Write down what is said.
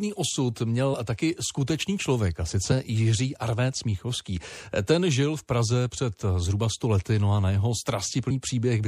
osud měl taky skutečný člověk, a sice Jiří Arvéc Míchovský. Eh, ten žil v Praze před zhruba 100 lety, no a na jeho strastiplný příběh by